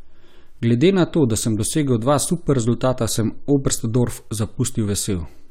Glede na to, da sem dosegel dva super rezultata, sem Oberstdorf zapustil vesel.